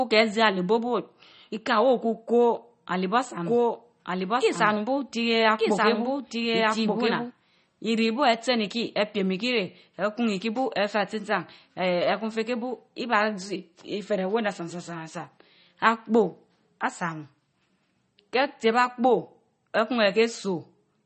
Keh zii alibo bu, ikeh weh okuno, alibo a sa. onun kii sa-onun bu tie apoò keh bu iti bu nnan, iri bu etien ikii piem ikii ireh, ehun ikii bu éfa atsi tsa eeen ehun kéh kéh bu, ibaàzi iferèh weh néh san san san san. Apoò asan- onun. Keh tiéb apoò ekun ekéy soò